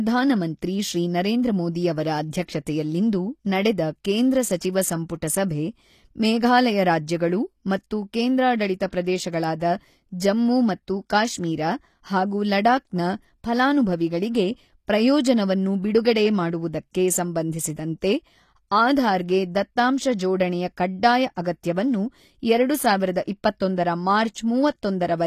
ಪ್ರಧಾನಮಂತ್ರಿ ಶ್ರೀ ನರೇಂದ್ರ ಮೋದಿ ಅವರ ಅಧ್ಯಕ್ಷತೆಯಲ್ಲಿಂದು ನಡೆದ ಕೇಂದ್ರ ಸಚಿವ ಸಂಪುಟ ಸಭೆ, ಮೇಘಾಲಯ ರಾಜ್ಯಗಳು ಮತ್ತು ಕೇಂದ್ರಾಡಳಿತ ಪ್ರದೇಶಗಳಾದ ಜಮ್ಮು ಮತ್ತು ಕಾಶ್ಮೀರ ಹಾಗೂ ಲಡಾಕ್ ನ ಫಲಾನುಭವಿಗಳಿಗೆ ಪ್ರಯೋಜನವನ್ನು ಬಿಡುಗಡೆ ಮಾಡುವುದಕ್ಕೆ ಸಂಬಂಧಿಸಿದಂತೆ ಆಧಾರ್ ಗೆ ದತ್ತಾಂಶ ಜೋಡಣೆಯ ಕಡ್ಡಾಯ ಅಗತ್ಯವನ್ನು 2021ರ ಮಾರ್ಚ್ 31ರವರೆಗೆ